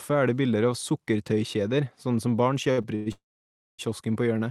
er det bilder av sukkertøykjeder, sånne som barn kjøper i kiosken på hjørnet.